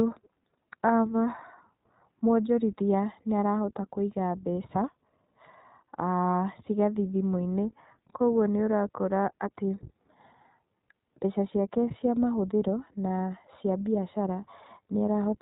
muonjorithia nĩ arahota kũiga mbeca cigathiĩ thimu-inĩ. Koguo nĩũrakora atĩ mbeca ciake cia mahũthĩro na cia mbiacara nĩarahota